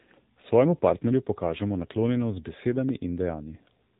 Svojemu partnerju pokažemo naklonjenost z besedami in dejanji.